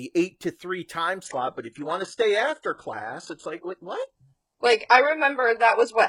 the eight to three time slot, but if you want to stay after class, it's like wait, what? Like I remember that was what